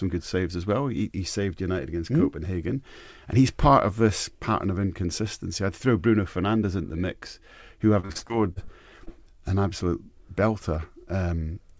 some good saves as well. He, he saved United against mm. Copenhagen, and he's part of this pattern of inconsistency. I'd throw Bruno Fernandes into the mix, who, having scored an absolute belter um,